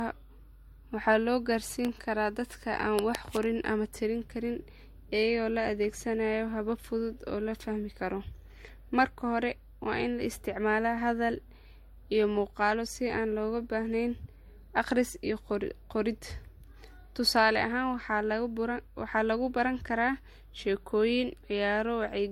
waxaa loo gaarsiin karaa dadka aan wax qorin ama tirin karin iyadoo la adeegsanayo habab fudud oo la fahmi karo. Marka hore waa in la isticmaalaa hadal iyo muuqaallo si aan looga baahnayn akhris iyo qorid. Tusaale ahaan waxaa lagu baran karaa sheekooyin, ciyaaro